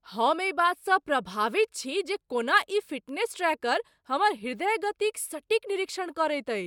हम एहि बातसँ प्रभावित छी जे कोना ई फिटनेस ट्रैकर हमर हृदय गतिक सटीक निरीक्षण करैत अछि।